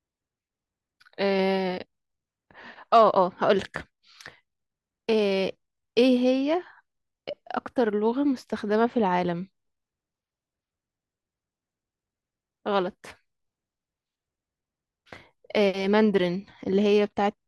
اه اه آه، هقولك آه. ايه هي اكتر لغة مستخدمة في العالم غلط آه. ماندرين اللي هي بتاعت